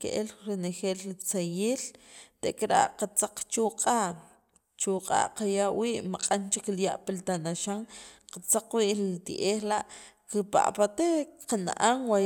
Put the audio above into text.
ke'l renejeel tzayiij tek'ara' qatzaq chu' q'a' chu' q'a' qaya' wii' maq'an chek ki ya' pi tanaxan qatzaq wii' li ti'ej la' la' kipaq'patek qana'an ea